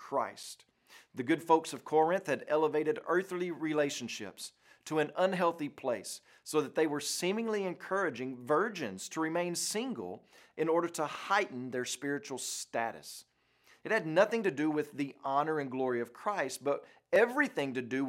Christ. The good folks of Corinth had elevated earthly relationships to an unhealthy place so that they were seemingly encouraging virgins to remain single in order to heighten their spiritual status. It had nothing to do with the honor and glory of Christ, but everything to do